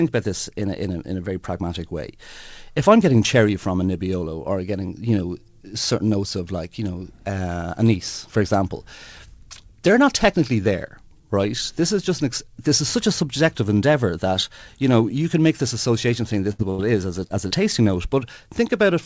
think about this in a, in a, in a very pragmatic way. If I'm getting cherry from a Nebbiolo or getting, you know, certain notes of like, you know, uh, anise, for example, they're not technically there right? This is just an ex- this is such a subjective endeavor that you know you can make this association thing. this is what it is as a, as a tasting note, but think about it